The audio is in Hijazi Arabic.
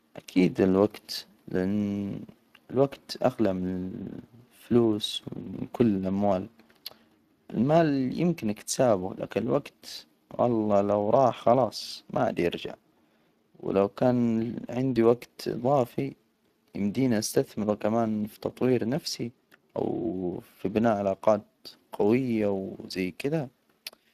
أكيد الوجت، لأن الوجت أغلى من الفلوس، ومن كل الأموال، المال يمكن إنك تسابه، لكن الوجت والله لو راح خلاص، ما عاد يرجع، ولو كان عندي وجت إضافي يمدينا أستثمره كمان في تطوير نفسي أو في بناء علاقات قوية وزي كده.